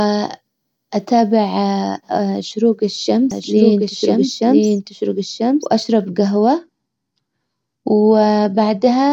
واتابع شروق الشمس لين تشرق الشمس واشرب قهوة وبعدها